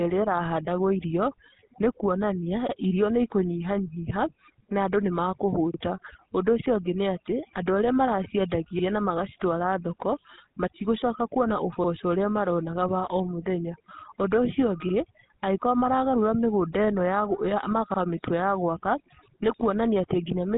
ĩrĩa ĩrahandagwo irio, nĩ kuonania irio nĩ ikũnyiha nyiha na andũ nĩ makũhũta. Ũndũ ũcio ũngĩ nĩ atĩ andũ arĩa maraciendagia na magacitwaraga thoko, matigũcoka kuona ũboco ũrĩa maronaga o wa mũthenya. Ũndũ ũcio ũngĩ, angĩkorwo maragarũra mĩgũnda ĩno makamĩtua ya gwaka, nĩ kuonania atĩ nginya mĩtĩ